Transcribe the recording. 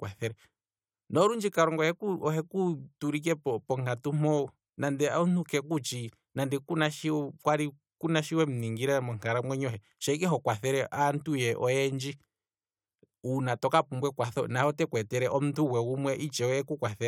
kwathele, nolundji kalung oheku tula ike po- po- ponkatu mpoo nande omuntu kekutshi, nande kuna shi kwali, nande kuna shi wemu ningila monkalamwenyo he, shaa ike hokwathele aantu ye oyendji nangweye uuna toka pumbwa ekwatho oteku pe aantu ye yeku kwathele,